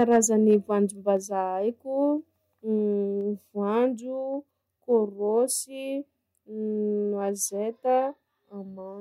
Karazany voanjom-bazaha haiko: voanjo, kôrôsy, noisette, amande.